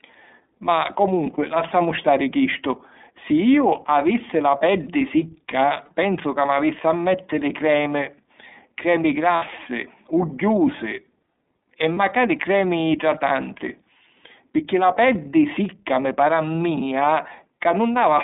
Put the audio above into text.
Ma, comunqui, làssamu stari chistu. Si iu avissi la peddi sicca, pensu ca m'avissi a mèttiri cremi; cremi grassi, ugghiusi e macari cremi idratanti, picchì la peddi sicca mi pari a mia ca nun havi